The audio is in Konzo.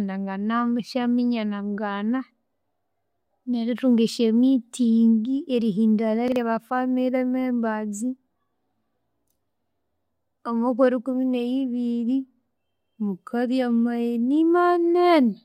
sikabananganamu syanyana nerithunga esyameeting erihindana rya bafamiy members. Omwokwerikumi neyibiri mukabya magheni manene.